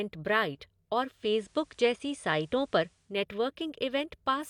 Eventbrite और Facebook जैसी साइटों पर नेटवर्किंग इवेंट पा